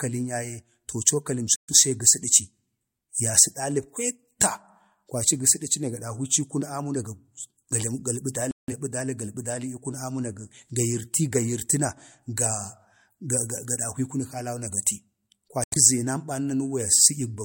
ya ye to cokalin chəno se ga sədaci, ya sədəli kweetta, kwaci gə səda ci na ga dahwəci ii kunən amuu na ga galbadali bə dali galbədali ii kunək amə na ga ga yirti ga yirti na ga ga dahwii kunə kalau na ga ti. kwaci zənanba nanuwa ya sadyək